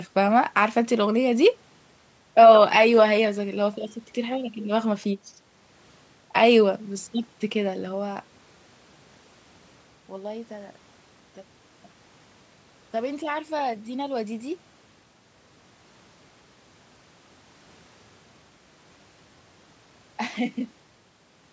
فاهمه عارفه انت الاغنيه دي اه ايوه هي زي- اللي هو فيه اصوات كتير حلوه لكن دماغ ما فيش ايوه بالظبط كده اللي هو والله صدق طب انت عارفه دينا الوديدي